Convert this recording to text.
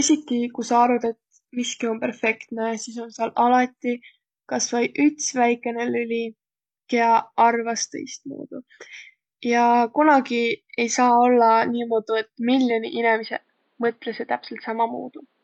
Esiki kui sa arvat, et miski om perfektne, sis om sääl alati kasvai üts väikene lüli, kiä arvas tõistmuudu. Ja kunagi ei saa ollaq niimoodu, et miljoniq inemiseq mõtlõsõq täpselt sammamuudu.